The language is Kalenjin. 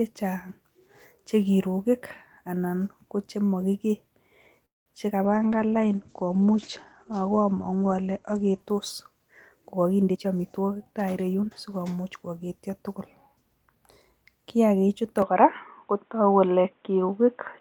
chang che kirukik anan ko chemokikee, che kapangan lain komuch ako amangu ale aketos, ko kakindechi amitwogik tai ireyun sikomuch kwaketio tugul, kiagichuto kora kotoku kole kirukik chotok